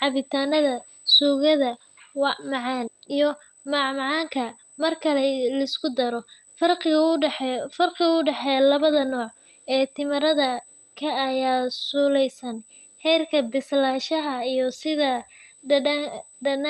cabitaannada, suugada macaan-dhanaan iyo macmacaanka. Marka la isku daro, farqiga u dhexeeya labada nooc ee tamarind-ka ayaa ku saleysan heerka bislaanshaha iyo sida